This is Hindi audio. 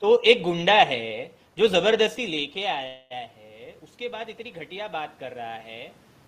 तो एक गुंडा है जो ज़बरदस्ती लेके आया है उसके बाद इतनी घटिया बात कर रहा है